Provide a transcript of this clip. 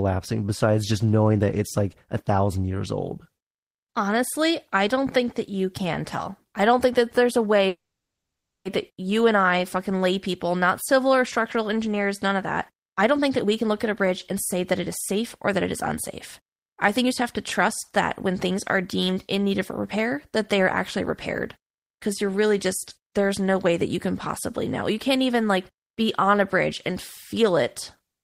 collapsing besides just knowing that it's like a thousand years old? Honestly, I don't think that you can tell. I don't think that there's a way that you and I, fucking lay people, not civil or structural engineers, none of that, I don't think that we can look at a bridge and say that it is safe or that it is unsafe. I think you just have to trust that when things are deemed in need of repair, that they are actually repaired. Because you're really just, there's no way that you can possibly know. You can't even like be on a bridge and feel it